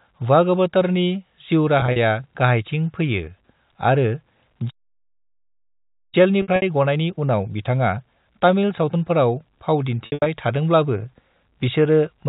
भागवतरनि जिउ राहाया गाहायथिं फैयो आरो जेलनिफ्राय ग'नायनि उनाव बिथाङा तमिल सावथुनफोराव फावदिन्थिबाय थादोंब्लाबो, बिसोरो